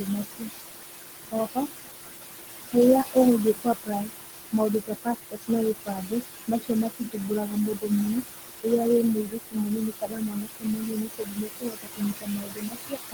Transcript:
macio. O-ho rĩrĩa ũgũthiĩ ku apply maũndũ ta passport na gĩbandĩ, macio mati thumbũraga mũndũ mũno rĩrĩa wĩ mũĩrĩtu mũnini kana mwanake munini tondu nĩũkũhota kũnyita maũndũ macio